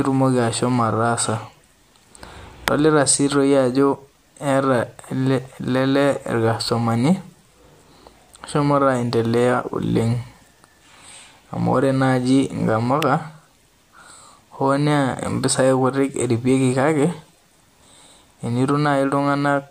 pitumoki ashomo ataasa. Adolita si toi ajo eeta ele lee irkastomani, eshomo taa aendelea oleng. Amu ore naji nkamuka, hoo naa impisai kutik eripieki kake, enitum nai iltung'anak